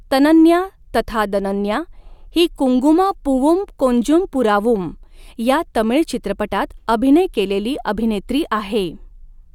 तनन्या तथा दनन्या ही कुंगुमा पूवुम कोंजुम पुरावुम या तमिळ चित्रपटात अभिनय केलेली अभिनेत्री आहे.